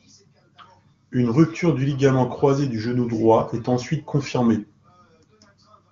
Une ruputure du ligament croisé du genou droit est ensuite confirmée.